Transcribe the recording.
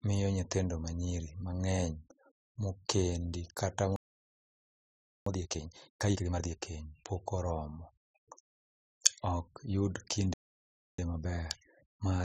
miyo nyithindo manyiri mang'eny mokendi kata modhi e keny ka hikgi mar dhi e keny pok oromo okyud kinde maber mar